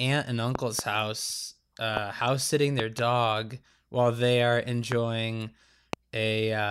aunt and uncle's house, uh, house sitting their dog while they are enjoying a